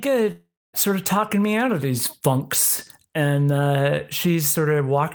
good sort of talking me out of these funks. And uh, she's sort of walked